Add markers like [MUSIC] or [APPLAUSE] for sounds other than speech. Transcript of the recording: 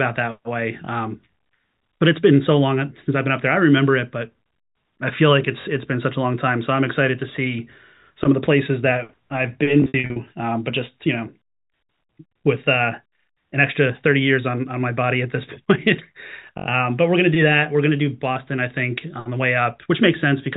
about that way. Um, but it's been so long since I've been up there. I remember it, but I feel like it's it's been such a long time. So I'm excited to see some of the places that I've been to, um, but just you know, with uh, an extra 30 years on on my body at this point. [LAUGHS] um, but we're gonna do that. We're gonna do Boston, I think, on the way up, which makes sense because